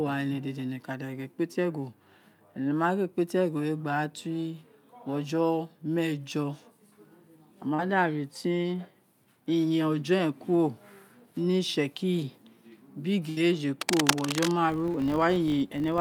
owa ene dede ene ka da gho ekpetiri egho e̱nẹ ma gho ekpetin egho we gba ra to ughojo meefo, aghan mada rentin iyen ojo ren kuro ni itsekiri biri ighereje kuro ugho jo maaru ene